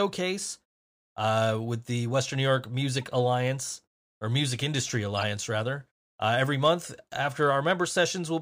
Showcase uh, with the Western New York Music Alliance or Music Industry Alliance, rather. Uh, every month after our member sessions, we'll